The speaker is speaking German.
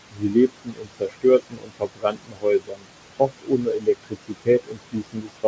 Sie lebten in zerstörten und verbrannten Häusern, oft ohne Elektrizität und fließendes Wasser.